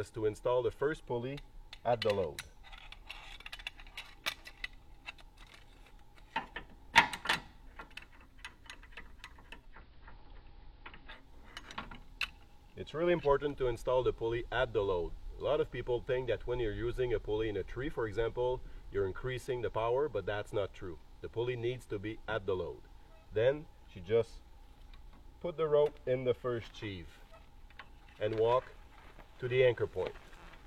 to install the first pulley add the load. It's really important to install the pulley at the load. A lot of people think that when you're using a pulley in a tree, for example, you're increasing the power, but that's not true. The pulley needs to be at the load. Then she just put the rope in the first sheave and walk to the anchor point.